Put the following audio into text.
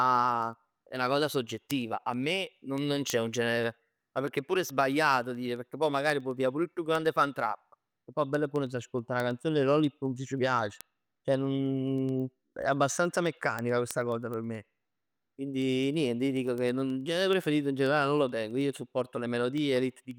cosa, è 'na cosa soggettiva. 'A me, non c'è un genere, ma perchè è pure sbagliato dire, pecchè pò magari può piglià pur il più grande fan trap e poj 'a bell e buon s'ascolt 'na canzon d' 'e Rolling Stones e c' piac. Ceh è abbastanza meccanica questa cosa per me. Quindi niente, ij dic che un genere preferito in generale io non lo tengo. Io supporto le melodie, i ritmi di